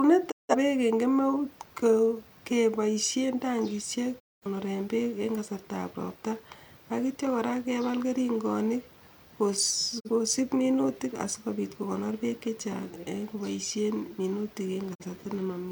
Rerunet bek eng kemeut keboishe tangishek kekonor bek ak imuch kebal keringonik en tabanut ab minutik sikobit kokoner